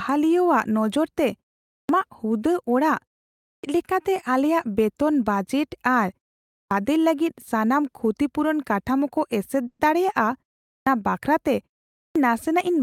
ᱵᱟᱦᱟᱞᱤᱭᱟᱹᱣᱟᱜ ᱱᱚᱡᱚᱨᱛᱮ, ᱟᱢᱟᱜ ᱦᱩᱫᱟᱹ ᱟᱲᱟᱜ ᱞᱮᱠᱟᱛᱮ ᱟᱞᱮᱭᱟᱜ ᱵᱮᱛᱚᱱ ᱵᱟᱡᱮᱴ ᱟᱨ ᱜᱟᱫᱮᱞ ᱞᱟᱹᱜᱤᱫ ᱥᱟᱱᱟᱢ ᱠᱷᱩᱛᱤ ᱯᱩᱨᱩᱱ ᱠᱟᱴᱷᱟᱢᱳ ᱠᱚ ᱮᱥᱮᱨ ᱫᱟᱲᱮᱭᱟᱜᱼᱟ ᱚᱱᱟ ᱵᱟᱠᱷᱨᱟᱛᱮ ᱱᱟᱥᱮᱱᱟᱜᱼᱤᱧ